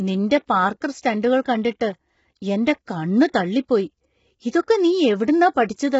നിൻ്റെ പാർക്കർ സ്റ്റണ്ടുകൾ കണ്ടിട്ട് എൻ്റെ കണ്ണ് തള്ളിപ്പോയി; ഇതൊക്കെ നീ എവിടുന്നാ പഠിച്ചത്?